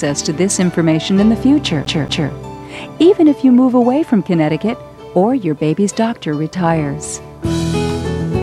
to this information in the future even if you move away from Connecticut or your baby's doctor retires.